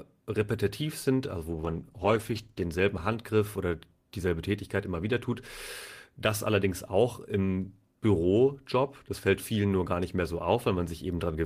repetitiv sind, also wo man häufig denselben Handgriff oder dieselbe Tätigkeit immer wieder tut. Das allerdings auch im Bürojob. Das fällt vielen nur gar nicht mehr so auf, weil man sich eben daran